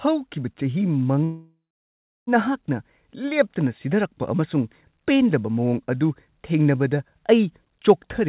ꯍꯧꯈꯤꯕ ꯆꯍꯤ ꯵ ꯅꯍꯥꯛꯅ ꯂꯦꯞꯇꯅ ꯁꯤꯙꯔꯛꯄ ꯑꯃꯁꯨꯡ ꯄꯦꯟꯗꯕ ꯃꯑꯣꯡ ꯑꯗꯨ ꯊꯦꯡꯅꯕꯗ ꯑꯩ ꯆꯣꯛꯊꯔꯦ